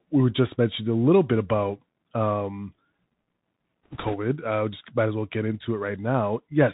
we were just mentioned a little bit about um, COVID. I uh, just might as well get into it right now. Yes,